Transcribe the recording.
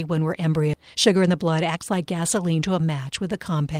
when we're embryos. Sugar in the blood acts like gasoline to a match with the compound,